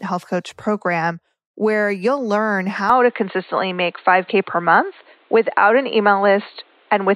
Health Coach program, where you'll learn how to consistently make 5K per month without an email list and